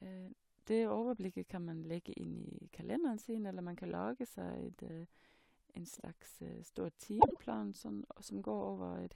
Det overblikket kan man legge inn i kalenderen sin, eller man kan lage seg det en slags stor timeplan sånn og som går over et